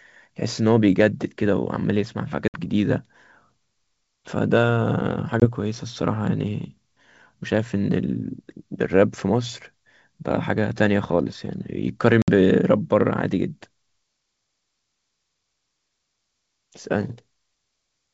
تحس إن هو بيجدد كده وعمال يسمع في حاجات جديدة فده حاجة كويسة الصراحة يعني وشايف إن ال- الراب في مصر بقى حاجة تانية خالص يعني يتقارن براب بره عادي جدا تسألني